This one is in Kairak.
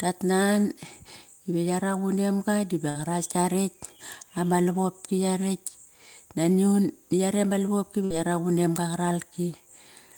dat nan iva yarak unemga diva qaral kiarekt ama lavopki yarekt Nanium na yarekt ama lavopki va yarak unemga qaralki